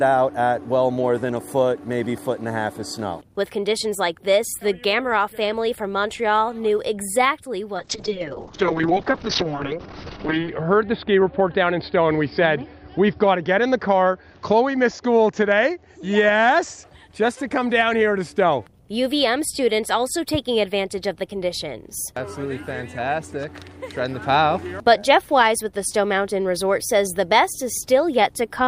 out at well more than a foot, maybe foot and a half of snow. With conditions like this, the Gamaroff family from Montreal knew exactly what to do. So we woke up this morning, we heard the ski report down in Stowe, we said, we've got to get in the car. Chloe missed school today, yes, just to come down here to Stowe. UVM students also taking advantage of the conditions. Absolutely fantastic. Treading the pow. But Jeff Wise with the Stowe Mountain Resort says the best is still yet to